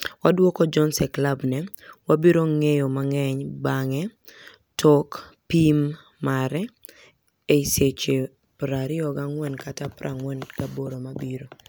" waduoko Jones e klab ne, wabiro ng'eyo mang'eny bang'e tok pim mare ei seche 24 kata 48 mabiro ."